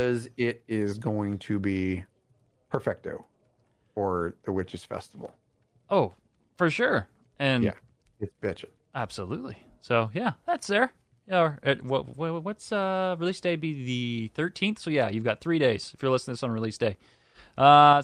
yeah. it is going to be perfecto for the Witches Festival. Oh, for sure. And yeah. It's bitching. Absolutely. So yeah, that's there. Yeah, or uh, what, what, what's uh, release day be the 13th? So yeah, you've got three days if you're listening to this on release day. Uh,